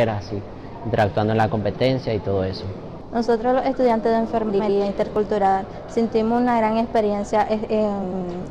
carreras, así, interactuando en la competencia y todo eso. Nosotros los estudiantes de enfermería intercultural sentimos una gran experiencia eh, en